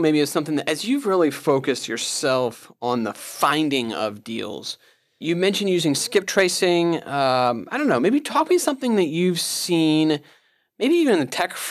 maybe of something that as you've really focused yourself on the finding of deals. You mentioned using skip tracing. Um, I don't know. Maybe talk me something that you've seen, maybe even the tech